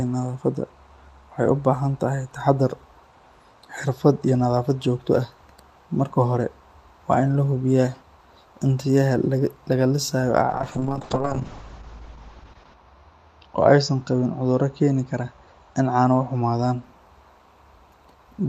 iyo nadaafada waxay u baahan tahay taxadar, xirfad iyo nadaafad joogto ah. Marka hore, waa in la hubiyaa in riyaha laga lisayo ay caafimaad qabaan oo aysan qabin cudurro keeni kara in caanuhu xumaadaan.